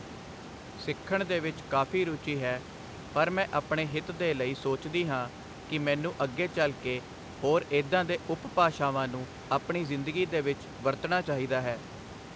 ਸਿੱਖਣ ਦੇ ਵਿੱਚ ਕਾਫੀ ਰੁਚੀ ਹੈ ਪਰ ਮੈਂ ਆਪਣੇ ਹਿੱਤ ਦੇ ਲਈ ਸੋਚਦੀ ਹਾਂ ਕਿ ਮੈਨੂੰ ਅੱਗੇ ਚੱਲ ਕੇ ਹੋਰ ਇਹਦਾ ਦੇ ਉਪ ਭਾਸ਼ਾਵਾਂ ਨੂੰ ਆਪਣੀ ਜ਼ਿੰਦਗੀ ਦੇ ਵਿੱਚ ਵਰਤਣਾ ਚਾਹੀਦਾ ਹੈ